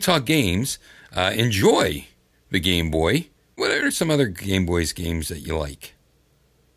Talk Games. Uh, enjoy the Game Boy. What are some other Game Boy's games that you like?